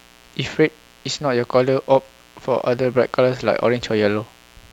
if red is not your colour opt for other bright colours like orange or yellow